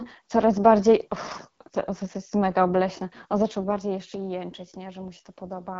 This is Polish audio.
coraz bardziej... Uff, to, to jest mega obleśne. On zaczął bardziej jeszcze jęczeć, nie? Że mu się to podobało.